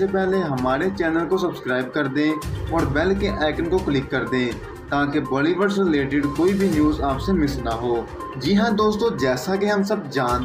से पहले हमारे चैनल को सब्सक्राइब कर दें और बेल के आइकन को क्लिक कर दें ताकि बॉलीवुड से रिलेटेड कोई भी न्यूज़ आपसे मिस ना हो जी हाँ दोस्तों जैसा कि हम सब जानते